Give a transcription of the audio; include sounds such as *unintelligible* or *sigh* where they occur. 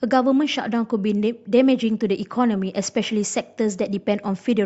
a government shutdown could be *unintelligible* damaging to the economy especially sectors that depend on federal